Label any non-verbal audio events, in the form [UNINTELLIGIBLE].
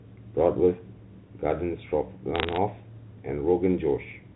Bratwurst Garden [UNINTELLIGIBLE] and Rogan Josh